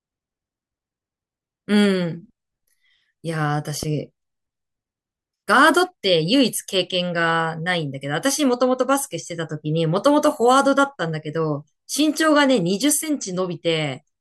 うん。いやー、私、ガードって唯一経験がないんだけど、私もともとバスケしてた時に、もともとフォワードだったんだけど、身長がね、20センチ伸びて、